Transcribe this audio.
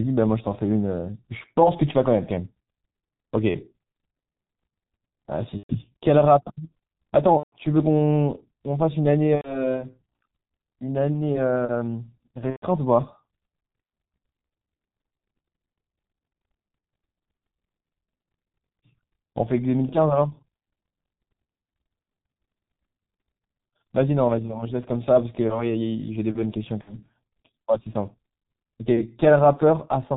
vas-y, bah moi je t'en fais une. euh, Je pense que tu vas connaître quand même. Ok. Ah si, si. Quel rap? Attends, tu veux qu'on on fasse une année, une année euh, restreinte ou pas? On fait que 2015 alors? Vas-y, non, vas-y, non, je laisse comme ça parce que ouais, y- y- j'ai des bonnes questions quand même. Ouais, c'est simple. Ok. Quel rappeur a